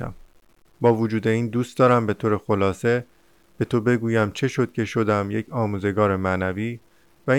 با وجود این دوست دارم به طور خلاصه به تو بگویم چه شد که شدم یک آموزگار معنوی و این